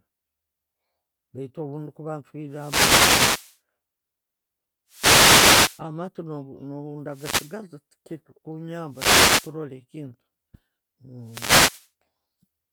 baitu bwenkuba nfiire amaiiso, amaatu nobwegasigaza, tetikunjamba, tindi kurora ekintu.